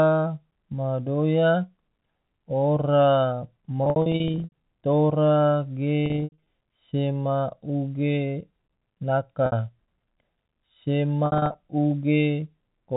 ma doya ora moi tora ge sema uge naka, sema uge